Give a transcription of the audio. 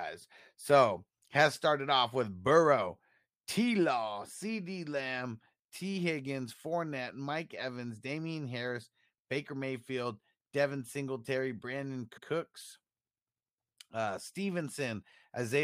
guys. So Hess started off with Burrow, T Law, CeeDee Lamb, Tee Higgins, Fournette, Mike Evans, Damien Harris, Baker Mayfield, Devin Singletary, Brandin Cooks, uh, Stevenson, Isaiah